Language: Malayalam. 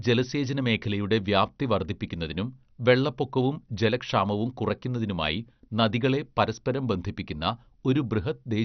ജലസേചന മേഖലയുടെ വ്യാപ്തി വർദ്ധിപ്പിക്കുന്നതിനും വെള്ളപ്പൊക്കവും ജലക്ഷാമവും കുറയ്ക്കുന്നതിനുമായി നദികളെ പരസ്പരം ബന്ധിപ്പിക്കുന്ന ഒരു ബൃഹത്